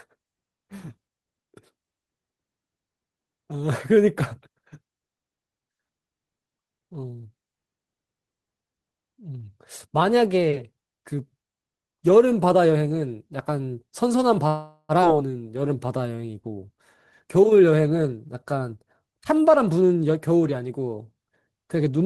아, 그러니까. 어, 음. 만약에 그 여름 바다 여행은 약간 선선한 바람이 불어오는 여름 바다 여행이고, 겨울 여행은 약간 찬바람 부는 여, 겨울이 아니고, 그렇게